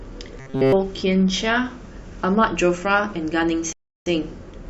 Yeo Kian Chai Ahmad Jaafar and Gan Eng Seng